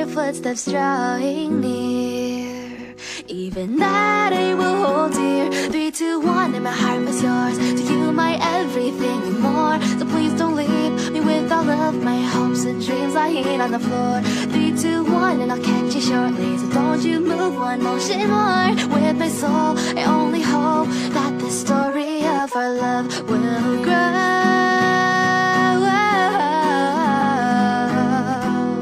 footsteps drawing near even that I will hold dear Three, two, one, and my heart was yours To you, my everything and more So please don't leave me with all of my hopes and dreams lying on the floor Three, two, one, and I'll catch you shortly So don't you move one motion more With my soul, I only hope That the story of our love will grow